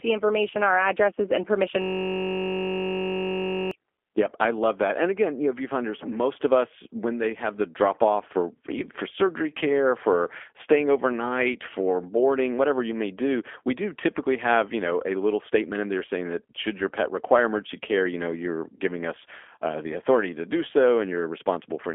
information, our addresses, and permission Yep, I love that. And again, you know, viewfinders. Most of us, when they have the drop off for for surgery care, for staying overnight, for boarding, whatever you may do, we do typically have you know a little statement in there saying that should your pet require emergency care, you know, you're giving us uh, the authority to do so, and you're responsible for